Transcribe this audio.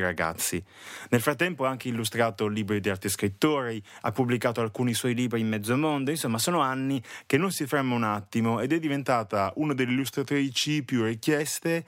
Ragazzi. Nel frattempo ha anche illustrato libri di altri scrittori, ha pubblicato alcuni suoi libri in mezzo mondo, insomma sono anni che non si ferma un attimo ed è diventata una delle illustratrici più richieste